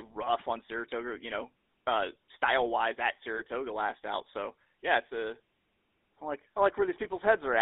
rough on Saratoga. You know, uh, style wise at Saratoga last out. So yeah, it's a I like I like where these people's heads are